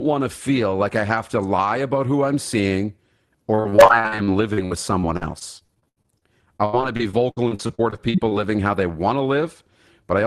want to feel like I have to lie about who I'm seeing or why I am living with someone else. I want to be vocal in support of people living how they want to live, but I